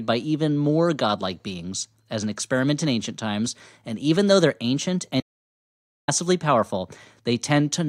by even more godlike beings as an experiment in ancient times. And even though they're ancient and massively powerful, they tend to